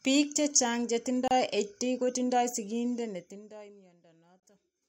Biik chechang' che tindo HD kotindo sigindeet ne tindo mnyando noton.